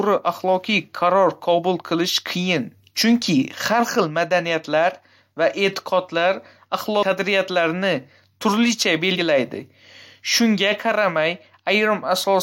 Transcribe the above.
axloqiy qaror qabul qilish qiyin, chunki har xil madaniyatlar va e'tiqodlar axloqiy qadriyatlarni turlicha belgilaydi. Shunga qaramay, ayrim asosiy